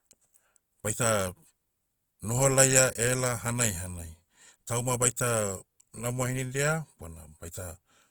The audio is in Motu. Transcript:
baita, noho laia ela hanai hanai. Tauma baita, namo henidia, bona baita,